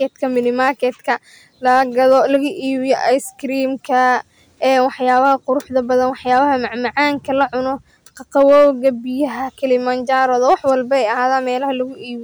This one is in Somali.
ka, minimarketka, laga gado, lagaibiyo ice cream ee wax yabaha quruxda badan macmacanka la cuno qaqawowga biyaha kalimanjaroda wax walbo ayahadan laguibiyo.